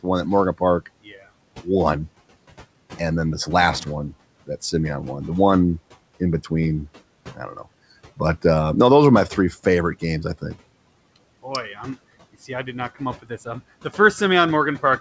one at Morgan Park, yeah, won, and then this last one that Simeon won. The one in between, I don't know, but uh, no, those are my three favorite games. I think. Boy, I'm. You see, I did not come up with this. Um, the first Simeon Morgan Park